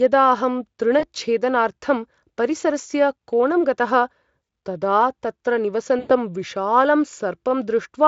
यदा अहं तृणच्छेदनार्थं परिसरस्य कोणं गतः तदा तत्र निवसन्तं विशालं सर्पं दृष्ट्वा